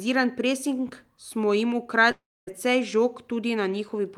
presing, smo jim ukradli precej žog tudi na njihovi